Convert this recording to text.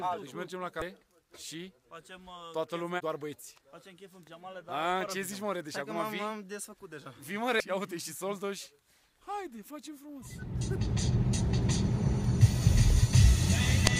Deci mergem la cazare și facem, uh, toată lumea doar băieți. Facem chef în pijamale, dar... A, ce zici mă Redeș? Acum vii? am desfăcut deja. Vii mă Ia uite și Soldoș. Haide, facem frumos.